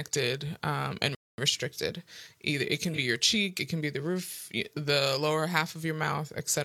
connected um, and restricted. Either it can be your cheek, it can be the roof, the lower half of your mouth, etc.,